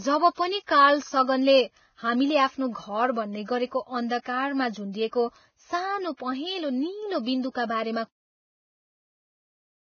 जब पनि कार्ल सगनले हामीले आफ्नो घर भन्ने गरेको अन्धकारमा झुन्डिएको सानो पहेँलो निलो बिन्दुका बारेमा कुरा गर्छन्, मलाई साह्रै